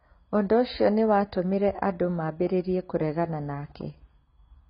Ũndũ ũcio nĩ watũmire andũ mambĩrĩrie kũregana nake.